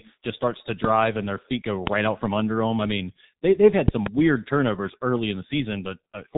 just starts to drive and their feet go right out from under them. I mean they they've had some weird turnovers early in the season, but uh,